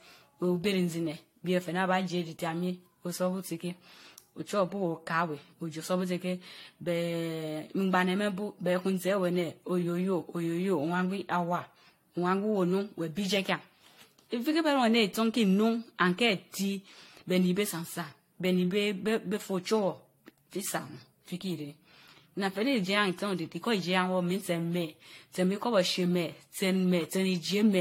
obie ri zi ne bie fe ne a ba jie jitia mi Osabusi fieh Ochowor bu, Oka a wéh eje Osobusi kéb beee ngbana mén bu, be kein zehavéh ane a "oyoyo! oyoyo!" Owan gwi awa, Owar gwi wonuun bi ijie ké nifi ki be ruun anéh isáán kinun and keh ti be ni beh sam san, be ni beh be Fély Ochower Isa unun i fi ki reh nna fe néh ijéyan nsan ritiringh kor iJe yan wór min tsen méh, tsen ikorbóche neh tsen